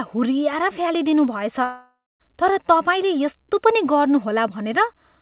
हुर्ऱ्याएर फ्यालिदिनुभएछ तर तपाईँले यस्तो पनि गर्नुहोला भनेर